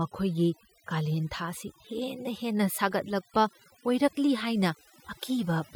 ꯃꯈꯣꯏꯒꯤ ꯀꯥꯂꯦꯟ ꯊꯥ ꯑꯁꯤ ꯍꯦꯟꯅ ꯍꯦꯟꯅ ꯁꯥꯒꯠꯂꯛꯄ ꯑꯣꯏꯔꯛꯂꯤ ꯍꯥꯏꯅ ꯑꯀꯤꯕ